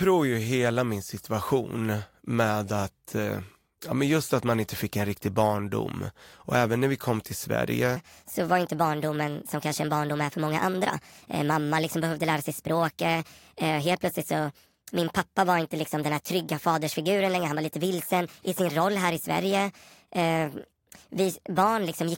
tror ju hela min situation med att eh, Ja, men just att man inte fick en riktig barndom. Och även när vi kom till Sverige så var inte barndomen som kanske en barndom är för många andra. Eh, mamma liksom behövde lära sig språket. Eh, helt plötsligt så min pappa var inte liksom den här trygga fadersfiguren längre. Han var lite vilsen i sin roll här i Sverige eh, vi barn liksom gick